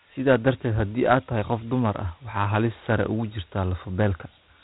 Sidaa darteed, haddii aad tahay qof dumar ah, waxaad halis sare ugu jirtaa lafo-beelka.